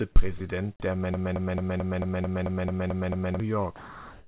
Vizepräsident der York.